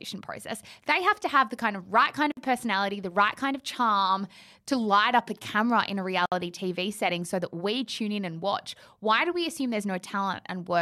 audition process. They have to have the kind of right kind of personality, the right kind of charm to light up a camera in a reality TV setting so that we tune in and watch. Why do we assume there's no talent and